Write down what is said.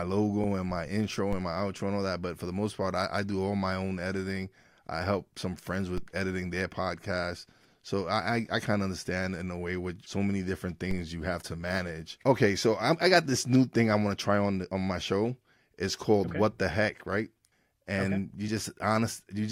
logo and my intro and my outro and all that. But for the most part, I, I do all my own editing. I help some friends with editing their podcasts. So I, I, kind of understand in a way with so many different things you have to manage. Okay, so I, I got this new thing I want to try on the, on my show. It's called okay. What the Heck, right? And okay. you just honest, you